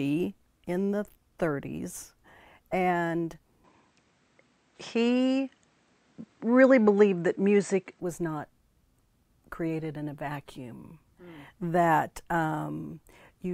in the 30s, and he really believed that music was not created in a vacuum, mm. that um, you